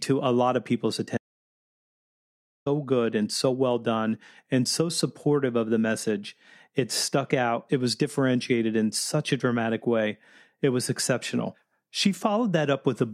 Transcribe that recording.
to a lot of people's attention so good and so well done and so supportive of the message. It stuck out, it was differentiated in such a dramatic way. It was exceptional. She followed that up with a